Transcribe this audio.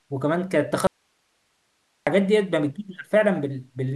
وكمان كاتخاذ الحاجات ديت بقى بتجيب فعلا بال... بانك